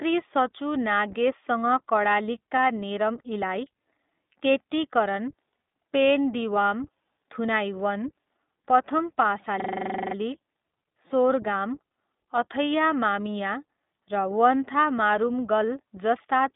सचू नागेससँग कडालिक्का नेरम इलाई, केट्टिकरन, पेन डिवाम, थुनाइवन, पथम पासाली, सोरगाम, अथैया मामिया, र वन्धा मारुमगल जस्ता